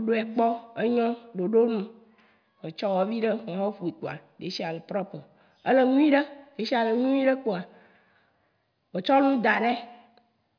meɖoɛkpɔ enyɔ ɖoɖonu Me tsɔ wɔ viɖe me tsɔ ƒoe kpoa, detsia le propre. Ele nyuiɖe desia le nyuiɖe kpɔa me tsɔ lu daɖe.